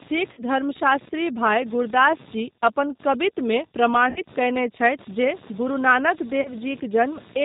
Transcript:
सिख धर्मशास्त्री भाय गुरदास जी अपन 'कबित' मे प्रमाणित कयने छथि जे गुरु नानक देव जीक जन्म